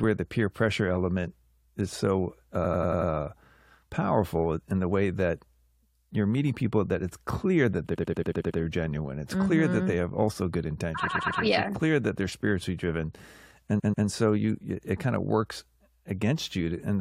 where the peer pressure element is so uh, powerful in the way that you're meeting people that it's clear that they're genuine. It's mm-hmm. clear that mm-hmm. they have also good intentions. Oh, yeah. It's clear that they're spiritually driven, and so you it kind of works against you in